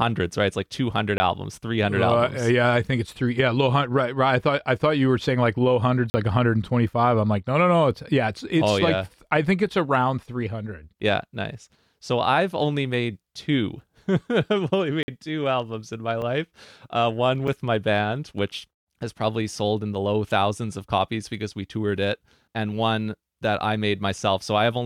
hundreds, right? It's like 200 albums, 300 uh, albums. Uh, yeah, I think it's three. Yeah, low hundred. Right, right. I thought I thought you were saying like low hundreds, like 125. I'm like, no, no, no. It's yeah, it's it's oh, like yeah. I think it's around 300. Yeah, nice. So I've only made two. I've only made two albums in my life. Uh, one with my band, which has probably sold in the low thousands of copies because we toured it, and one that I made myself. So I have only